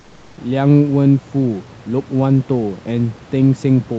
Liang Wenfu Loke Wan Tho and Tan Seng